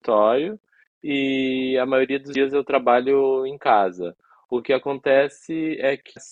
escritório e a maioria dos dias eu trabalho em casa. O que acontece é que